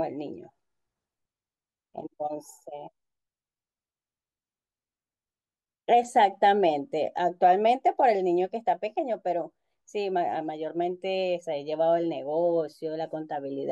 el niño. Entonces, Exactamente, actualmente por el niño que está pequeño, pero sí, ma- mayormente se ha llevado el negocio, la contabilidad